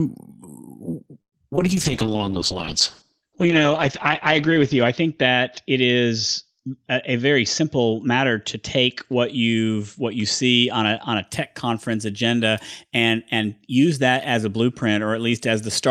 what do you think along those lines? Well, you know, I, I, I agree with you. I think that it is a, a, very simple matter to take what you've what you see on a on a tech conference agenda and and use that as a blueprint or at least as the start